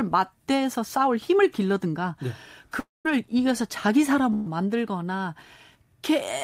맞대서 싸울 힘을 길러든가, 네. 그거를 이겨서 자기 사람으로 만들거나